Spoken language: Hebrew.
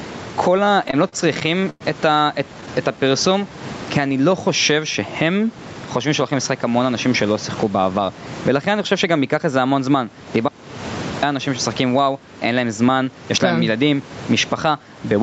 שכל ה... הם לא צריכים את, ה... את... את הפרסום, כי אני לא חושב שהם חושבים שהולכים לשחק המון אנשים שלא שיחקו בעבר. ולכן אני חושב שגם ייקח לזה המון זמן. דיברנו הרבה אנשים ששחקים וואו, אין להם זמן, יש להם כן. ילדים, משפחה. בוואו